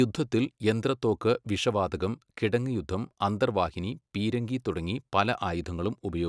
യുദ്ധത്തിൽ യന്ത്രത്തോക്ക്, വിഷവാതകം, കിടങ്ങ് യുദ്ധം, അന്തർ വാഹിനി, പീരങ്കി തുടങ്ങി പല ആയുധങ്ങളും